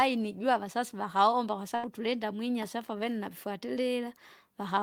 juwa avasasi vakaomba kwasabu tulinda mwinyasi afu avene navufwatirila,